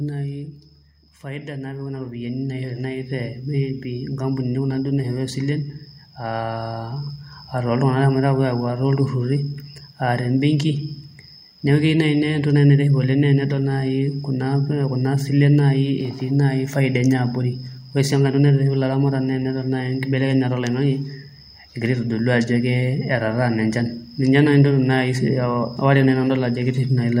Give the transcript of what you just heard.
naai faida napiki kuna ropiyiani naishori naai te nkampunini kuna naishooyo isilen aa toltun'anak eshomo aayau aa tolturruri aa te mbenki neeku keyieu naai nedol kuna silen etii faidani enye abori, ore sii enkai toki naitiship ilaramatak naa enedol naai enkibelekenyata oloing'ang'e egira aitodolu ajo ketataana enchan, ninye naai ntokitin naai adol ajo kitiship naai